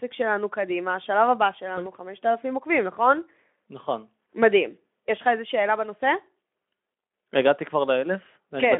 שלנו קדימה. השלב הבא שלנו, 5,000 עוקבים, נכון? נכון. מדהים. יש לך איזו שאלה בנושא? הגעתי כבר לאלף? כן. אני